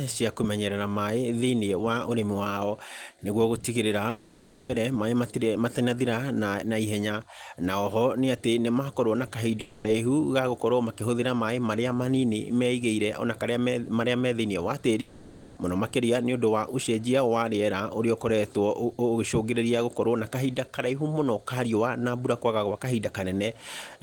cia kũmenyerera maĩ thĩinĩ wa ũrĩmi wao. Nĩguo gũtigĩrĩra mbere maĩ matinathira naihenya na oho nĩ atĩ nĩ makorwo na kahinda karaihu ga gũkorwo makĩhũthĩra maĩ marĩa manini meigĩire ona marĩa me thĩinĩ wa tĩĩri. Mũno makĩria nĩ ũndũ wa ũcenjia wa rĩera ũrĩa ũkoretwo ũgĩcũngĩrĩria gũkorwo na kahinda karaihu mũno ka riũa na mbura kwaga gwa kahinda kanene.